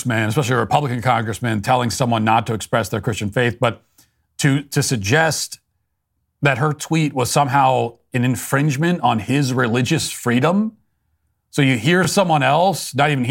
especially a Republican congressman, telling someone not to express their Christian faith, but to, to suggest that her tweet was somehow an infringement on his religious freedom so you hear someone else, not even